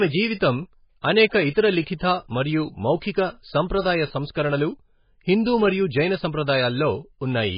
జీవితం అనేక ఇతర లిఖిత మరియు మౌఖిక సంప్రదాయ సంస్కరణలు హిందూ మరియు జైన సంప్రదాయాల్లో ఉన్నాయి.